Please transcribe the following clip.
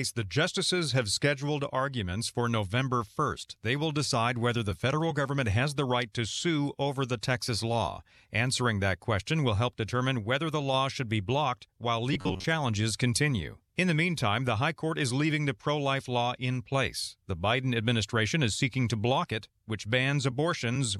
the justices have scheduled arguments for November 1st. They will decide whether the federal government has the right to sue over the Texas law. Answering that question will help determine whether the law should be blocked while legal challenges continue. In the meantime, the High Court is leaving the pro life law in place. The Biden administration is seeking to block it, which bans abortions